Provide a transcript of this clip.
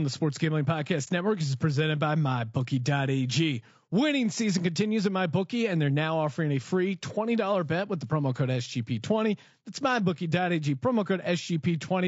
the Sports Gambling Podcast Network is presented by MyBookie.ag. Winning season continues at MyBookie, and they're now offering a free $20 bet with the promo code SGP20. That's MyBookie.ag, promo code SGP20